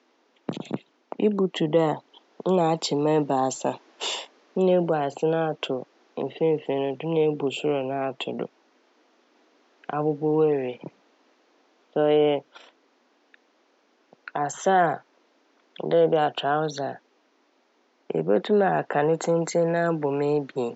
ibu to do a na akyɛ m' ebiasa Na ebu ase no ato mfinfin no do na ebu sor no ato do, abobɔw ewie. Sɛ ɔyɛ ase a dɛ ebi a "trouser" a ibotum aka ne tsentsen no abɔ mu ebien,